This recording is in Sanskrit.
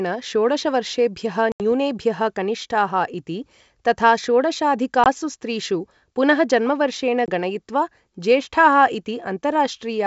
षोडशवर्षेभ्यः न्यूनेभ्यः कनिष्ठाः इति, तथा षोडशाधिकासु स्त्रीषु पुनः जन्मवर्षेण गणयित्वा ज्येष्ठाः इति अन्ताराष्ट्रियाः